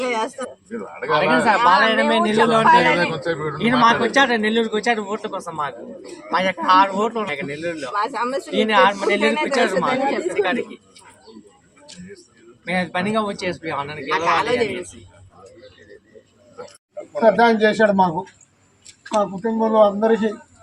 sir అది అడగారా sir పాలయనేమే నిల్లుర్లు వచ్చేపిరుండి ని మాకు వచ్చారు నిల్లుర్లకు వచ్చారు ఓటు కోసం మాకు మాకార్ ఓటు నాయక నిల్లుర్ల మా సమస్య ని ఆ నిల్లుర్లకు ఇచ్చారు మాకు నేను పనిగా వచ్చేస్ అయానానికి సార్ దానం చేశాడు మాకు మా కుటుంబంలో అందరిచే